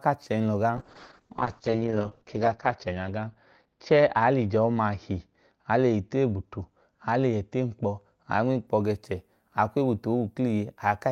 aku achẹnyilọ glan, achẹnyilọ i ke ga aka achẹnya glan. Chẹẹ, a lẹ ija ọma he, aa le yẹ ta ebutu, aa le yẹ ta enkpọ. Aa nma enkpọ le ta ebutu, aa kwu ebutu i wu kla iye, aa kaa